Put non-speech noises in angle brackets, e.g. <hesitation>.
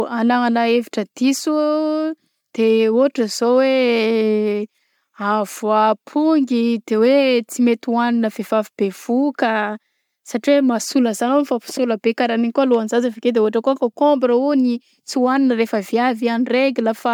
agnanana hevitra diso de ôhatra zao hoe <hesitation> a voam-pongy de hoe tsy mety hohagnina vevavy bevoka satria mahasola zan fa f- sola be karaha an'igny kô lôhanjaza avy akeo de ôhatra hoe kôkômbra hono tsy hohanina rehefa viavy en règle fa